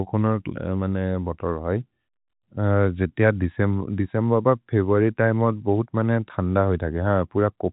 बोरोकोनर् बोतर् होइ, जेतिअ दिसेम् बब फेवोरि त इमोद् बोहोत् मने थन्द होइ थगे। हा पुर कोपि